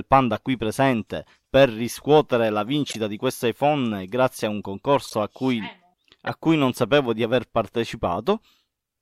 panda qui presente per riscuotere la vincita di questo iPhone grazie a un concorso a cui, a cui non sapevo di aver partecipato,